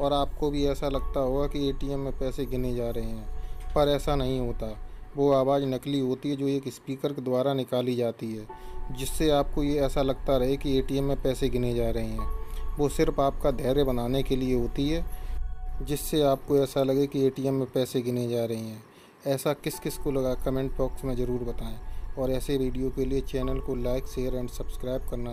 और आपको भी ऐसा लगता होगा कि एटीएम में पैसे गिने जा रहे हैं पर ऐसा नहीं होता वो आवाज़ नकली होती है जो एक स्पीकर के द्वारा निकाली जाती है जिससे आपको ये ऐसा लगता रहे कि एटीएम में पैसे गिने जा रहे हैं वो सिर्फ आपका धैर्य बनाने के लिए होती है जिससे आपको ऐसा लगे कि ए में पैसे गिने जा रहे हैं ऐसा किस किस को लगा कमेंट बॉक्स में ज़रूर बताएँ और ऐसे वीडियो के लिए चैनल को लाइक शेयर एंड सब्सक्राइब करना